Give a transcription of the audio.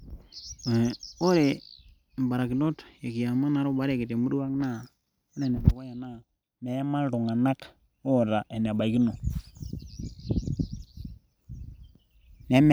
Aaa ore imborakinot ekiyama naatubareki temurua aang naa ore enedukuya naa meeyema iltung'anak oota enebaikino